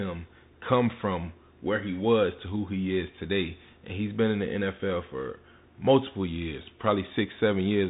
him come from where he was to who he is today. And he's been in the NFL for multiple years, probably six, seven years